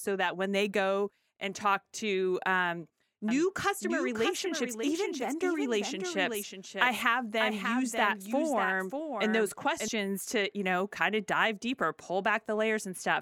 so that when they go and talk to um, new customer relationships, even vendor relationships, I have them use that form and those questions to, you know, kind of dive deeper, pull back the layers and stuff.